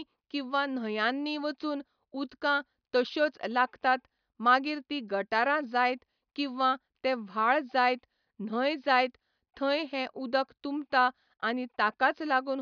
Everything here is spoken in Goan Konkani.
किंवा न्हंयानी वचून उदकां तश्योच लागतात मागीर ती गटारां जायत किंवा तें व्हाळ जायत न्हंय जायत थंय हे उदक तुंबता आनी ताकाच लागून